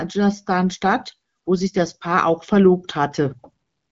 Rajasthan statt, wo sich das Paar auch verlobt hatte.